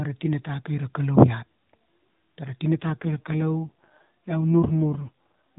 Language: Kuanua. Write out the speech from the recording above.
ra tinatu kai ra Kalau iat. Ta ra tinata kai ra Kalau iau nurnur